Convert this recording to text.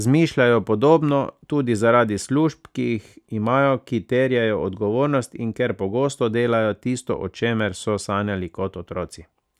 Razmišljajo podobno, tudi zaradi služb, ki jih imajo, ki terjajo odgovornost, in ker pogosto delajo tisto, o čemer so sanjali kot otroci.